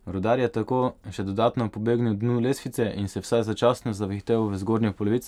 Rudar je tako še dodatno pobegnil dnu lestvice in se vsaj začasno zavihtel v zgornjo polovico,